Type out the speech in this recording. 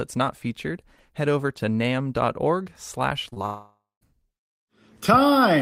that's not featured, head over to namm.org/library. Time